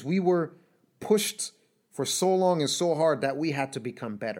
we were pushed for so long and so hard that we had to become better.